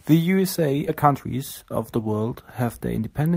The USA countries of the world have their independence